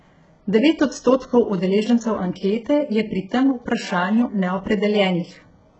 Devet odstotkov udeležencev ankete je pri tem vprašanju neopredeljenih.